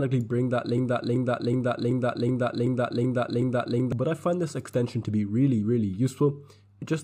bring that link but I find this extension to be really, really useful just